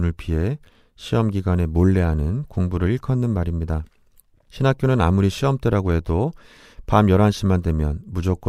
눈을 피해 시험 기간에 몰래 하는 공부를 일컫는 말입니다. 신학교는 아무리 시험 때라고 해도 밤 11시만 되면 무조건